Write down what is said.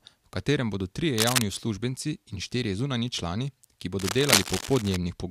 v katerem bodo trije javni uslužbenci in štirje zunanji člani, ki bodo delali po podjemnih